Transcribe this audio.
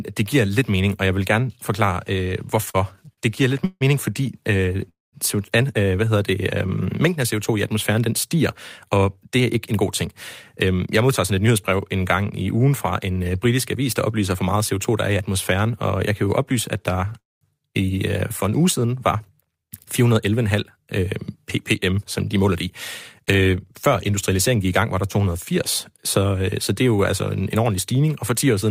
det giver lidt mening, og jeg vil gerne forklare, øh, hvorfor. Det giver lidt mening, fordi øh, CO2, øh, hvad hedder det, øh, mængden af CO2 i atmosfæren den stiger, og det er ikke en god ting. Øh, jeg modtager sådan et nyhedsbrev en gang i ugen fra en øh, britisk avis, der oplyser, for meget CO2 der er i atmosfæren, og jeg kan jo oplyse, at der i, øh, for en uge siden var 411,5 øh, ppm, som de måler det i. Øh, før industrialiseringen gik i gang, var der 280, så, øh, så det er jo altså en, en ordentlig stigning, og for 10 år siden